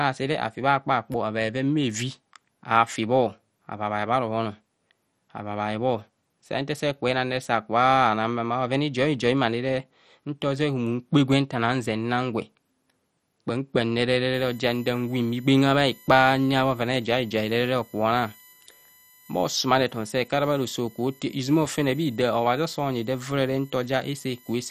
erasi re afi bhaa kpakpo avaa bheven bhavi afi bho ava bae bha rohon, ava bae bho nte se kubho nang re sa kubho na, ma bhoven ijoi yoi nto zeng mu kpa gwe nta nang zung nang gwe, kpam kpam re re re, aja nda win bhikpengha bhaekpa huyeng a bhoven yoi yoi ho kubho nang. bho sumarethon se kuara bharosa haku bhate ọ, izuma ho tene bhidaa, abhazi onyi do euurere nto ja ecaa kubho saa